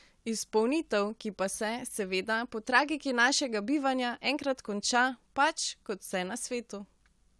Izpolnitev, ki pa se, seveda, po tragiki našega bivanja, enkrat konča, pač, kot vse na svetu.